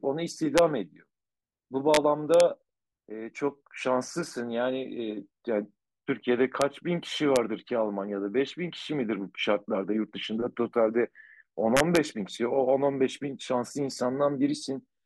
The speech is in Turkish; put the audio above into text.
onu istihdam ediyor. Bu bağlamda e, çok şanslısın. Yani, e, yani Türkiye'de kaç bin kişi vardır ki Almanya'da? 5 bin kişi midir bu şartlarda? Yurt dışında totalde 10-15 bin kişi. O 10-15 bin şanslı insandan birisin.